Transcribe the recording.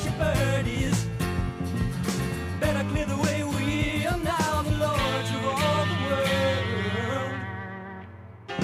your birdies. Better clear the way, we are now the lords of all the world.